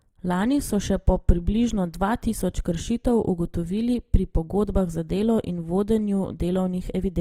Lani so še po približno dva tisoč kršitev ugotovili pri pogodbah za delo in vodenju delovnih